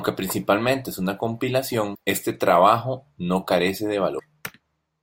principalmente es una compilación, este trabajo no carece de valor.